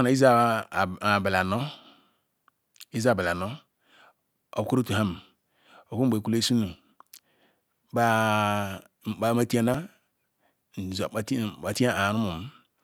nu izi abeh aru izi abeh aru obukoru otahan otupa kwal isenu mzfayara nxi ibatiyah rumum